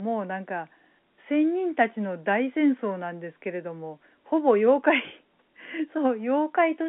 もうなんか仙人たちの大戦争なんですけれどもほぼ妖怪 そう、妖怪と